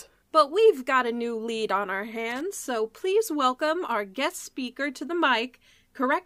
But we've got a new lead on our hands, so please welcome our guest speaker to the mic,